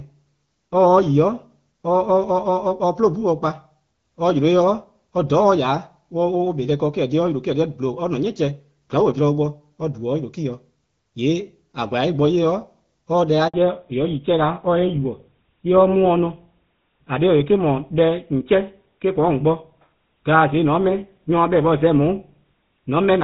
'o, or se 'de yi or 'ye 'plo 'gbu bo 'kpa, or 'yi 'de :dhororn' or :ya-a 'de or kpa deh ken eh-: :korn dhih or 'yle, eh-: :korn dhih or :dle 'ni 'cheh :glaa'e zorn bo or :dhlu-dih or 'yle me 'o, :yee' :a :korn :a 'ye-eh bo 'ye deh-a 'jeh or 'yi-a chean 'da or 'ye-eh yubo:, 'de or 'ye mona no, :eh :korn dhih-eh, eh-: 'dhu deh :on chean'-a eh-: :korn 'o :on bo, :mor zorn :taa zen :mor :on 'meh, nyor se 'beh-dih: or 'ye-eh on :za, :mor 'meh